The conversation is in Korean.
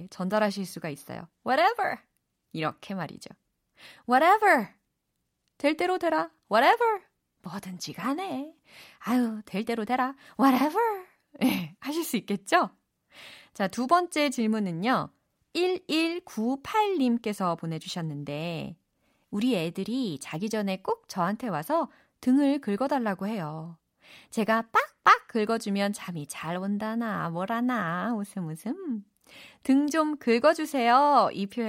전달하실 수가 있어요. whatever 이렇게 말이죠. whatever 될 대로 되라. whatever 뭐든지 간에 네. 아유 될 대로 되라. whatever 예, 하실 수 있겠죠? 자, 두 번째 질문은요. 1198님께서 보내주셨는데 우리 애들이 자기 전에 꼭 저한테 와서 등을 긁어달라고 해요. 제가 빡빡 긁어주면 잠이 잘 온다나 뭐라나 웃음 웃음. 등 좀 긁어주세요. 이